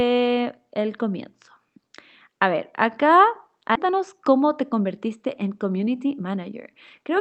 el comienzo. A ver, acá cuéntanos cómo te convertiste en community manager. Creo